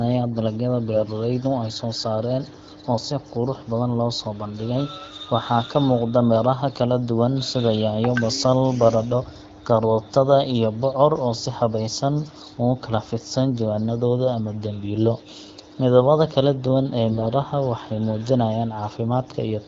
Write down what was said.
dalagyada beeraleydu ay soo saareen oo si qurux badan loo soo bandhigay. Waxaa ka muuqda miraha kala duwan sida yaanyo, basal, baradho, karootada, iyo bocor oo si habaysan ugu kala fidsan jawaanadooda ama dambiilo. Midabada kala duwan ee miraha waxay muujinayaan caafimaadka iyo